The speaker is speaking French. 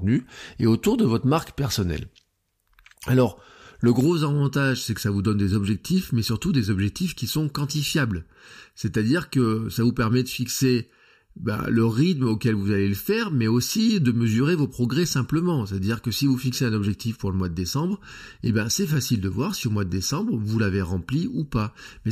et autour de votre marque personnelle. Alors, le gros avantage, c'est que ça vous donne des objectifs, mais surtout des objectifs qui sont quantifiables. C'est-à-dire que ça vous permet de fixer bah, le rythme auquel vous allez le faire, mais aussi de mesurer vos progrès simplement. C'est-à-dire que si vous fixez un objectif pour le mois de décembre, eh ben c'est facile de voir si au mois de décembre vous l'avez rempli ou pas. Mais